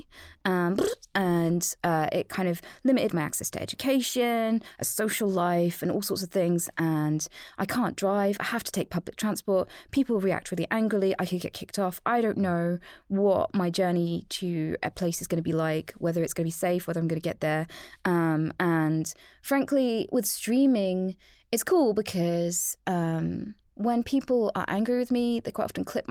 um, and uh, it kind of limited my access to education, a social life, and all sorts of things. And I can't drive; I have to take public transport. People react really angrily. I could get kicked off. I don't know what my journey to a place is going to be like, whether it's going to be safe, whether I'm going to get there. Um, and frankly, with streaming, it's cool because. Um, when people are angry with me, they quite often clip